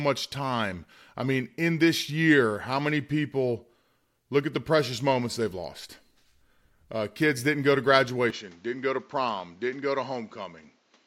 much time. I mean, in this year, how many people look at the precious moments they've lost? Uh, kids didn't go to graduation, didn't go to prom, didn't go to homecoming.